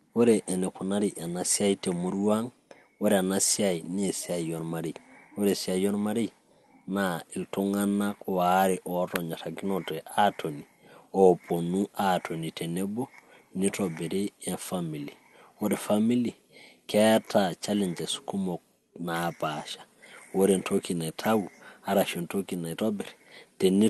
ore enikunari enasiai temurua ang ore ena siai naa esiai ormarei ore esiai ormarei naa iltung'anak waare otonyorrakinote atoni oponu atoni tenebo nitobiri e family ore family keeta challenges kumok napaasha ore entoki naitau arashu entoki naitobirr